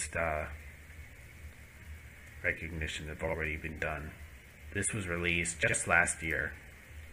uh, recognition have already been done this was released just last year